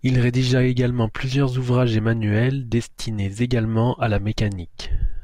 Il rédigea également plusieurs ouvrages et manuels destinés également à la mécanique.